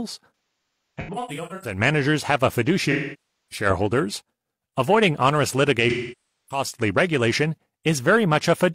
And while the owners and managers have a fiduciary shareholders, avoiding onerous litigation costly regulation is very much a